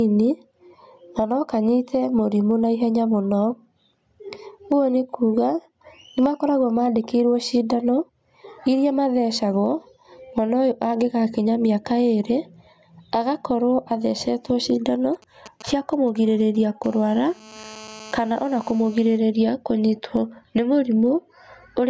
kanini na no kanyite mũrimũ na ihenya mũno. Ũguo nĩ kuga nĩ makoragwo mandĩkĩirwo cindano iria mathecagwo mwana ũyũ angĩgakinya mĩaka ĩrĩ mwana ũyũ agakorwo athecetwo cindano cia kũmũgirĩrĩria kũrwara kana ona kũmũgirĩrĩria kũnyitwo nĩ mũrimũ ũrĩa